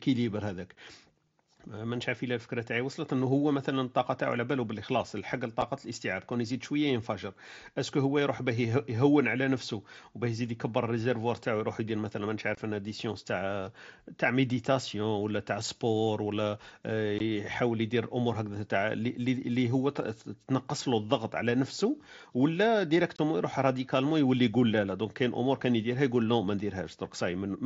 ليكيليبر هذاك ما نعرف الا الفكره تاعي وصلت انه هو مثلا الطاقه تاعو على بالو باللي خلاص الحق لطاقه الاستيعاب كون يزيد شويه ينفجر اسكو هو يروح به يهون على نفسه وباه يزيد يكبر الريزيرفوار تاعو يروح يدير مثلا ما عارف انا دي سيونس تاع تاع ميديتاسيون ولا تاع سبور ولا آه، يحاول يدير امور هكذا تاع اللي هو تنقص له الضغط على نفسه ولا ديريكتومون يروح راديكالمون يولي يقول لا لا دونك كاين امور كان يديرها يقول نو ما نديرهاش دونك صاي ما